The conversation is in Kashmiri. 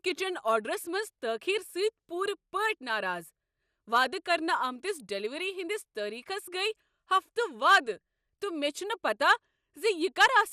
کچن آرڈرس منٛز تاخیر سۭتۍ پوٗرٕ پٲٹھہِ ناراض۔ وعدٕ کرنہٕ آمتس ڈلیوری ہٕنٛدس تٲریخس گٔیہِ ہفتہٕ وادٕ، تہٕ مےٚ چھنہٕ پتاہ زِ یہ کر آسِہ